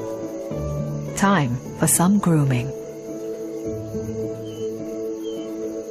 Time for some grooming.